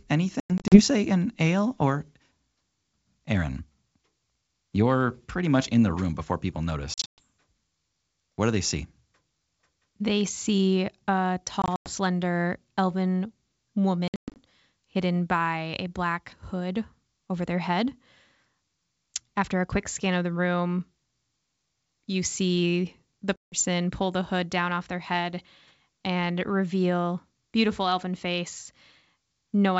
anything? Did you say an ale or Aaron? You're pretty much in the room before people noticed. What do they see? They see a tall, slender, elven woman hidden by a black hood over their head. After a quick scan of the room, you see the person pull the hood down off their head and reveal beautiful elfin face. No